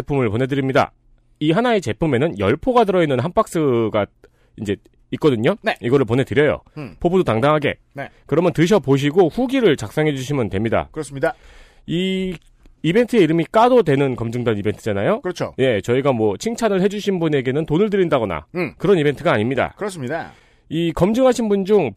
제품을 보내드립니다. 이 하나의 제품에는 열포가 들어있는 한 박스가 이제 있거든요. 네. 이거를 보내드려요. 음. 포부도 당당하게. 네. 그러면 드셔보시고 후기를 작성해주시면 됩니다. 그렇습니다. 이 이벤트의 이름이 까도 되는 검증단 이벤트잖아요. 그렇죠. 예, 저희가 뭐 칭찬을 해주신 분에게는 돈을 드린다거나 음. 그런 이벤트가 아닙니다. 그렇습니다. 이 검증하신 분 중